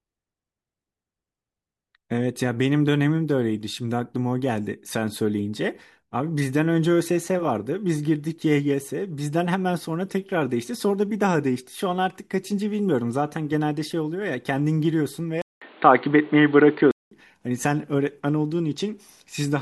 Evet ya benim dönemim de öyleydi. Şimdi aklıma o geldi sen söyleyince. Abi bizden önce ÖSS vardı. Biz girdik YGS. Bizden hemen sonra tekrar değişti. Sonra da bir daha değişti. Şu an artık kaçıncı bilmiyorum. Zaten genelde şey oluyor ya kendin giriyorsun ve takip etmeyi bırakıyorsun. Hani sen öğretmen olduğun için siz